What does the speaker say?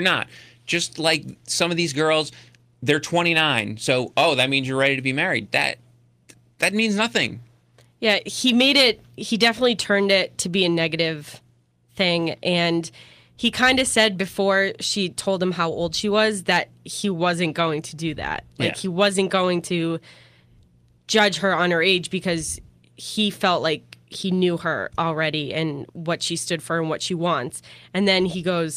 not. Just like some of these girls, they're 29. So, oh, that means you're ready to be married. That that means nothing. Yeah, he made it, he definitely turned it to be a negative thing. And he kind of said before she told him how old she was that he wasn't going to do that. Like, yeah. he wasn't going to judge her on her age because he felt like he knew her already and what she stood for and what she wants. And then he goes,